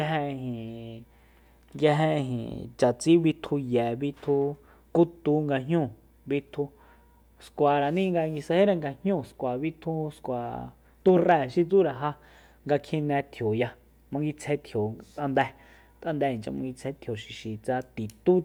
nguije ijin nguije ijin cha tsí bitju ye bitju kutú nga jñúu bitju skuarani nguisaji nga jñúu skua bitju turrée tsure ja nga kjine tjioya manguitsjae tjio t'ande t'ande inchya manguitsjae tjio xixi tsa titú